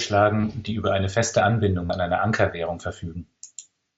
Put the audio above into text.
vorgeschlagen, die über eine feste Anbindung an eine Ankerwährung verfügen.